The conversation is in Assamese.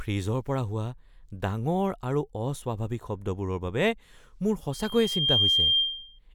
ফ্ৰিজৰ পৰা হোৱা ডাঙৰ আৰু অস্বাভাৱিক শব্দবোৰৰ বাবে মোৰ সঁচাকৈয়ে চিন্তা হৈছে,